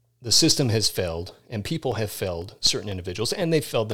the system has failed and people have failed certain individuals and they've failed